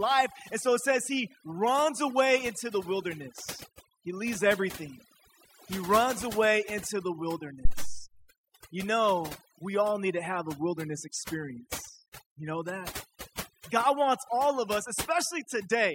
life. And so it says he runs away into the wilderness. He leaves everything, he runs away into the wilderness. You know, we all need to have a wilderness experience. You know that? God wants all of us, especially today,